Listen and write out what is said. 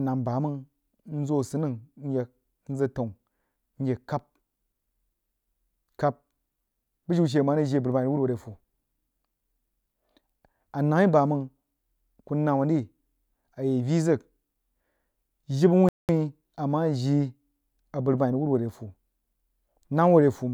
naam bamang nzəu asənnang məəg təun nyah kahb kahb bujiu she a mah rig ji, aburubəi rig uhd wuh are fuh a namma rí bamang kuh namma ri a yak nya vii zəg jibə whin a mah jii aburubən rig uhb wuh sie fuh nah uuh are fuh